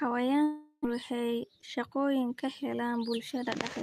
Xayawaankani waxay shaqooyin ka helaan bulshada